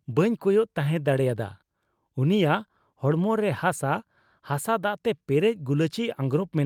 ᱵᱟᱹᱧ ᱠᱚᱭᱚᱜ ᱛᱟᱦᱮᱸ ᱫᱟᱲᱮᱭᱟᱫᱟ ᱾ ᱩᱱᱤᱭᱟᱜ ᱦᱚᱲᱢᱚ ᱨᱮ ᱦᱟᱥᱟ ᱦᱟᱥᱟ ᱫᱟᱜᱛᱮ ᱯᱮᱨᱮᱡ ᱜᱩᱞᱟᱹᱪᱤ ᱟᱸᱜᱨᱚᱯ